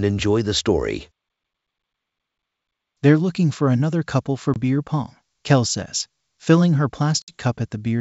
enjoy the story. They're looking for another couple for beer pong, Kel says, filling her plastic cup at the beer